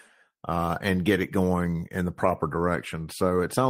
uh, and get it going in the proper direction. So it sounds